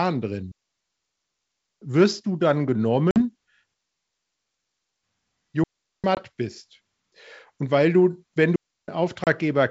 drin, wirst du dann genommen, jung matt bist. Und weil du, wenn du Auftraggeber